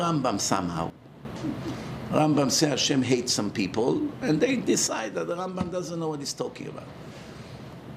Rambam somehow. Rambam says Hashem hates some people, and they decide that the Rambam doesn't know what he's talking about.